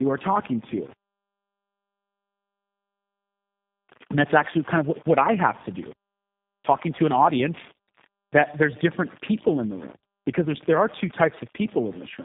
are talking to. And that's actually kind of what, what I have to do talking to an audience that there's different people in the room because there are two types of people in this room.